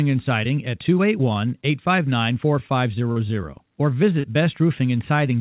and Siding at 281 859 4500 or visit bestroofingandsiding.net